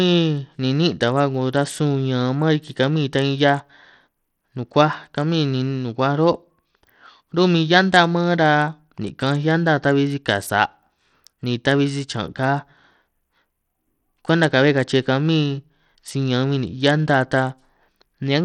kamín ni niín' ta hua 'ngo rasun ñaan man riki kamín ta huin 'hiaj, nukuaj kamín ni nukuaj ró' ru'min llanta man ra ni kaanj llanta ta'hui si ka sa', ni ta'hui si chaan ka kwenta ka'hue kache kamín si ñaan huin nin' llanta ta, ni a'ngo